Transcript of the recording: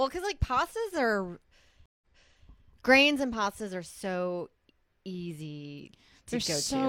Well, because like pastas are grains and pastas are so easy to They're go so